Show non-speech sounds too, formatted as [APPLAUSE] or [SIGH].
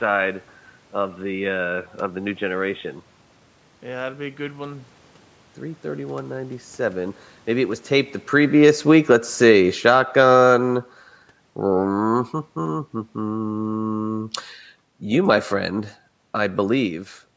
Side of the uh, of the new generation. Yeah, that'd be a good one. 331.97. Maybe it was taped the previous week. Let's see. Shotgun. [LAUGHS] You, my friend, I believe,